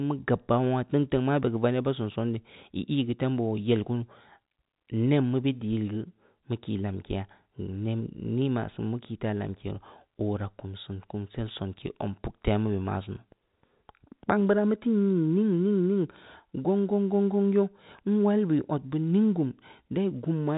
meu gab yaa, wonghateung-teung mabe keu vaneba seun son dii, ii iyi geu tem boo oo yel kunu, nem mu bit yaa yil geu, mu kii lamkeya, nem, nii maa seun mu kii taa lamke gu? Oo raa, kumsin kumsel sonke puktemu be ma sunu, kpang beuraa meu tii nyin ning-ning-ning, gong-gong-gong-gong, nwal beui odbaa ninggum dai gumyaa,